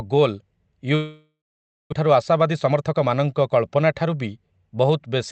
goal, ସବୁଠୁ ଆଶାବାଦୀ ସମର୍ଥକମାନଙ୍କ କଳ୍ପନା ଠାରୁ ବି ବହୁତ ବେଶି